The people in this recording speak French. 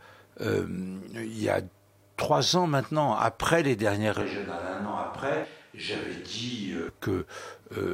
euh, il y a trois ans maintenant, après les dernières régionales, un an après, j'avais dit euh, que